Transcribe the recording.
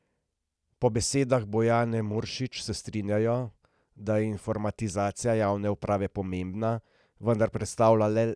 Po besedah Bojane Muršič se strinjajo, da je informatizacija javne uprave pomembna, vendar predstavlja le